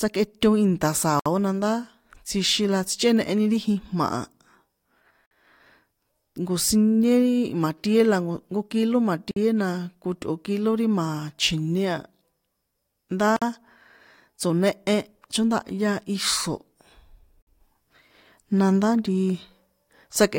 tsjakꞌeto ìnṭa̱ sa̱o nandá tsjixin tsichꞌeneheni ri ijma̱ a, nko̱siñé ri ma̱tié la nko nkokilo ma̱tié na ko tꞌo̱ kilo ti ma̱chi̱ni a, ndá tso̱nehen chóndahya ixro̱, nandá ntiiii,